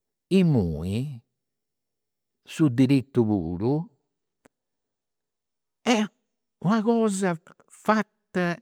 imui su diritu puru est una cosa fata